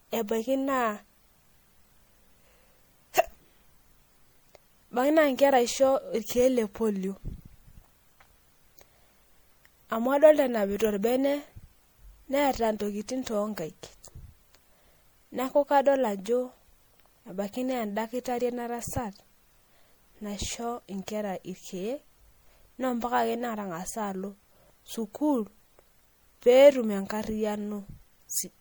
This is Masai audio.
ebaiki naa Nkera esho irkeek lee lepolio amu adolita nenapita orbene Neeta ntokitin too nkaik neeku kadol Ajo ebaiki naa edakitari ena tasat maishoo Nkera irkeek naa ombaka netang'asa alo sukuul peetum enkariano sidai